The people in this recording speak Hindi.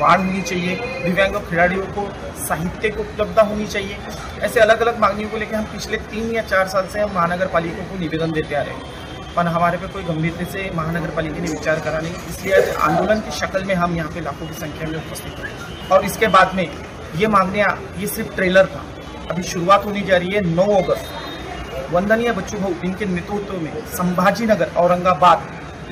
वाढ़ होनी चाहिए दिव्यांग खिलाड़ियों को साहित्य को उपलब्धता होनी चाहिए ऐसे अलग अलग मांगियों को लेकर हम पिछले तीन या चार साल से हम महानगर पालिका को निवेदन देते आ रहे हैं पर हमारे पे कोई गंभीरता से महानगर पालिका ने विचार करा नहीं इसलिए आंदोलन की शक्ल में हम यहाँ पे लाखों की संख्या में उपस्थित हुए और इसके बाद में ये मांगने ये सिर्फ ट्रेलर था अभी शुरुआत होने जा रही है नौ अगस्त वंदनीय बच्चू भाऊ इनके नेतृत्व में संभाजीनगर औरंगाबाद